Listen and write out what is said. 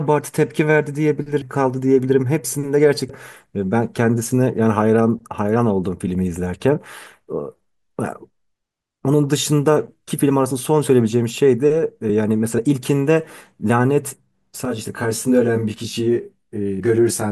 abartı tepki verdi diyebilirim, kaldı diyebilirim. Hepsinde gerçekten E, ben kendisine yani hayran hayran oldum filmi izlerken. Onun dışında iki film arasında son söyleyebileceğim şey de e, yani mesela ilkinde lanet sadece işte karşısında ölen bir kişiyi e, görürsen